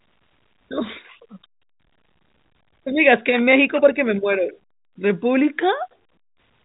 No no me digas que en México porque me muero. ¿República?